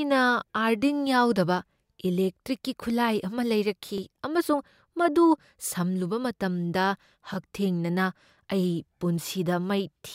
ꯑꯩꯅ ꯑꯔꯗꯤꯡ ꯌꯥꯎꯗꯕ ꯏꯂꯦꯛꯇ꯭ꯔꯤꯛꯀꯤ ꯈꯨꯠꯂꯥꯏ ꯑꯃ ꯂꯩꯔꯛꯈꯤ ꯑꯃꯁꯨꯡ ꯃꯗꯨ ꯁꯝꯂꯨꯕ ꯃꯇꯝꯗ, ꯍꯛꯊꯦꯡꯅꯅ, ꯑꯩ ꯄꯨꯟꯁꯤꯗ ꯃꯩ